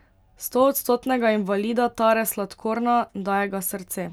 Stoodstotnega invalida tare sladkorna, daje ga srce.